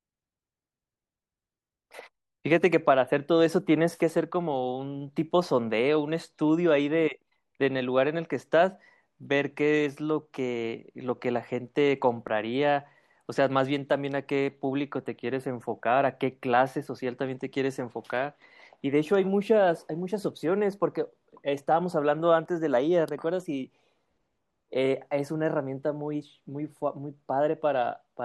Fíjate que para hacer todo eso tienes que hacer como un tipo sondeo, un estudio ahí de, de en el lugar en el que estás, ver qué es lo que, lo que la gente compraría, o sea, más bien también a qué público te quieres enfocar, a qué clase social también te quieres enfocar. Y de hecho hay muchas, hay muchas opciones, porque estábamos hablando antes de la IA, ¿recuerdas? Y, eh, es una herramienta muy, muy, fu- muy padre para,